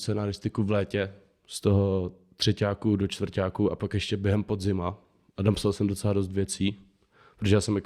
scenaristiku v létě, z toho třetíku do čtvrtíku a pak ještě během podzima. A tam psal jsem docela dost věcí, protože já jsem jako